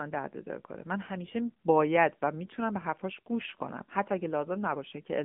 من درد دل کنه من همیشه باید و میتونم به حرفاش گوش کنم حتی اگه لازم نباشه که